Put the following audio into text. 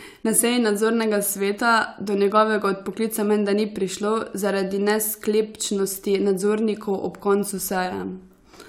Na seji nadzornega sveta do njegovega odpoklica menda ni prišlo zaradi nesklepčnosti nadzornikov ob koncu seje.